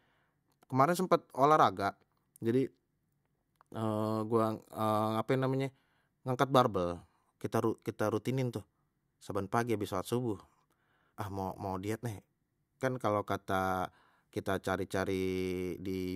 Kemarin sempat olahraga jadi gua ape namenye ngankat barbel, kita ru kita rutinin tuh saban pagi hasbis sholat subuh ah mau mau diet nih, kan kalau kata kita cari-cari di